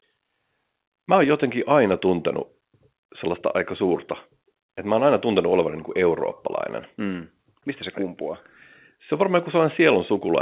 Mä oon jotenkin aina tuntenut sellaista aika suurta, että mä oon aina tuntenut olevani niin kuin eurooppalainen. Mm. Mistä se kumpuaa? Se on varmaan joku sellainen sielun